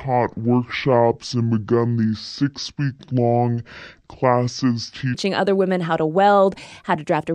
taught workshops and begun these six week long classes teaching other women how to weld, how to draft a